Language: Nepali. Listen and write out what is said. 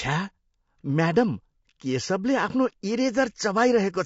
छ्या! म्याडम, केशवले आफ्नो इरेजर चबाइरहेको